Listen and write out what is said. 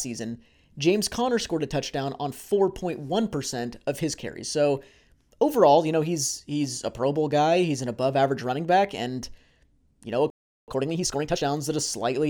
season, James Conner scored a touchdown on 4.1% of his carries. So overall, you know, he's he's a Pro Bowl guy, he's an above average running back, and you know, accordingly, he's scoring touchdowns at a slightly